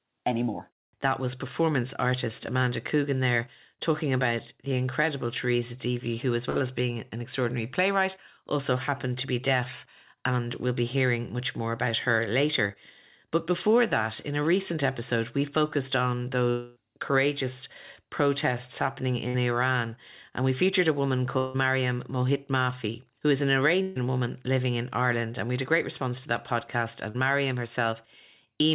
anymore. That was performance artist Amanda Coogan there talking about the incredible Teresa Deevy, who, as well as being an extraordinary playwright, also happened to be deaf. And we'll be hearing much more about her later. But before that, in a recent episode, we focused on those courageous protests happening in Iran. And we featured a woman called Mariam Mohit Mafi, who is an Iranian woman living in Ireland. And we had a great response to that podcast. And Mariam herself